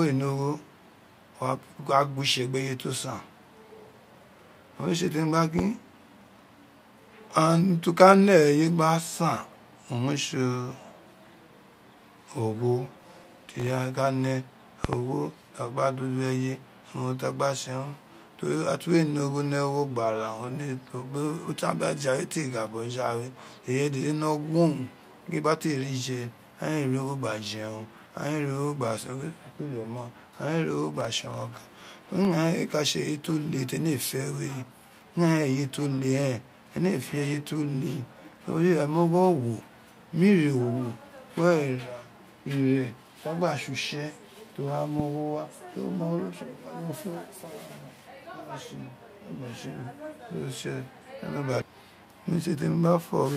wee ne ogho wo wa gwitse gbe eye ti o san uwun re tse temi gba gini owun re tse ogho ti irenye ka ne ogho owun a gba dun ireye urun ti aka tse ira ti we re ogho ne wo gba ra urun aje we gba gha boto jaiwe eye olede no wu ojin ogho gba jerun aghan ee ri ogho gba tse urun okan eren ee ka tse eye to te tene ee fe we ighan eye to le ren ene eee te eye to le teri ira were ira ire ti a gba tse utse ti owa mu ogho wa > owun re tse temi gba fo